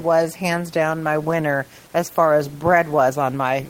was hands down my winner as far as bread was on my